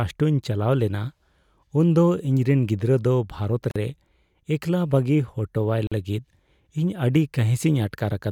ᱪᱟᱞᱟᱣ ᱞᱮᱱᱟ, ᱩᱱᱫᱚ ᱤᱧᱨᱮᱱ ᱜᱤᱫᱽᱨᱟᱹ ᱫᱚ ᱵᱷᱟᱨᱚᱛ ᱨᱮ ᱮᱠᱞᱟ ᱵᱟᱹᱜᱤ ᱦᱚᱴᱚᱣᱟᱭ ᱞᱟᱹᱜᱤᱫ ᱤᱧ ᱟᱹᱰᱤ ᱠᱟᱹᱦᱤᱥᱤᱧ ᱟᱴᱠᱟᱨ